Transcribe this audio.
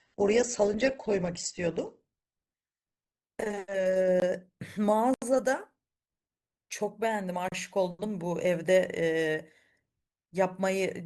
Oraya salıncak koymak istiyordum. Ee, mağazada çok beğendim, aşık oldum. Bu evde e, yapmayı